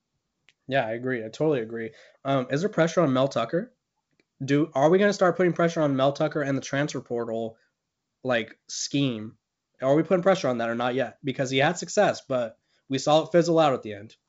Yeah, I agree. I totally agree. Um, is there pressure on Mel Tucker? Do are we going to start putting pressure on Mel Tucker and the transfer portal like scheme? Are we putting pressure on that or not yet? Because he had success, but we saw it fizzle out at the end.